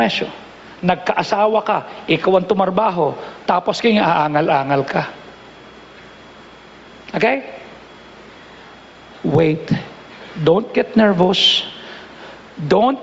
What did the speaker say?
Nagkaasawa ka, ikaw ang tumarbaho, tapos kayong aangal-angal ka. Okay? Wait. Don't get nervous. Don't